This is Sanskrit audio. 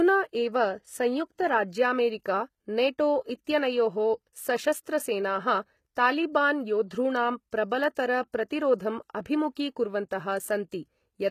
एव संयुक्तराज्यामेरिका नेटो इत्यनयोः सशस्त्रसेनाः तालिबान् योद्धॄणां प्रबलतरप्रतिरोधम् अभिमुखीकुर्वन्तः सन्ति